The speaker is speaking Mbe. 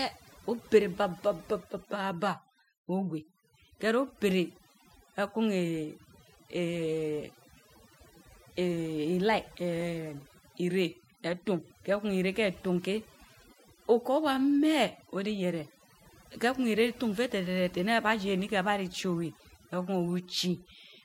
opereh ba ba ba baa barb ogwe, rah reho perch ebun eeeh! eeeh! eeeh! ii light eeeh ireh etun keh kan irenker tun keh dhor uban men wenjii yiereh ken hun ireh tun Feh tetetetete neh bag Jiie inii hen abah Die chid owli, beh kaun owii chói.